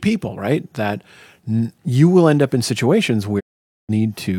people, right? That you will end up in situations where need to